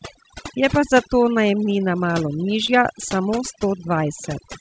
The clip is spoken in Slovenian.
Je pa zato najemnina malo nižja, samo sto dvajset.